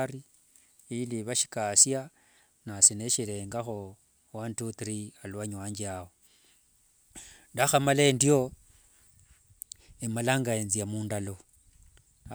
ili vashikasia, nashi neshirengakho one two three aluanyi wanje ao. Ndakhamala endio, emalanga nzia mundalo,